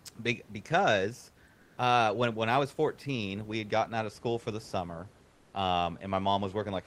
be- because uh, when when I was 14, we had gotten out of school for the summer, um, and my mom was working like